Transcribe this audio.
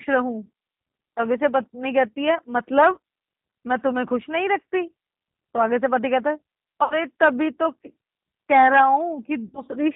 रहूं तो आगे से पत्नी कहती है मतलब मैं तुम्हें खुश नहीं रखती तो आगे से पति कहता है अरे तभी तो कह रहा हूं कि दूसरी